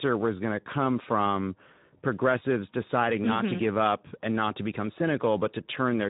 was going to come from progressives deciding not mm-hmm. to give up and not to become cynical, but to turn their